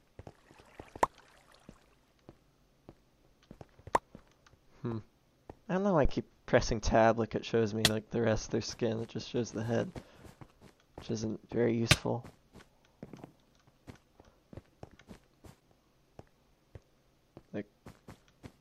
Hmm. I don't know why I keep pressing tab like it shows me like the rest of their skin, it just shows the head. Which isn't very useful.